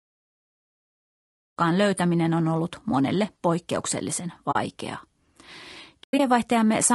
näissä vaaleissa sopivan ehdokkaan löytäminen on ollut monelle poikkeuksellisen vaikeaa. Kirjeenvaihtajamme